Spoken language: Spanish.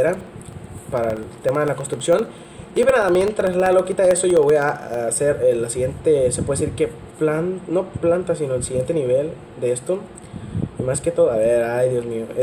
para el tema de la construcción. Y nada, mientras loquita de eso, yo voy a hacer el eh, siguiente, se puede decir que plan, no planta, sino el siguiente nivel de esto. Y más que todo, a ver, ay Dios mío,